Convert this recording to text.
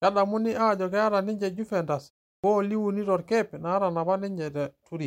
kedamuni aajo keeta ninje jufentas igoolo uni torkep naatanapa ninje te turin